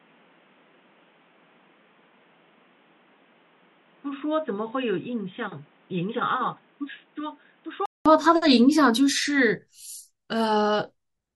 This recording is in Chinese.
不说怎么会有印象影响啊？不说不说的话，它的影响就是，呃，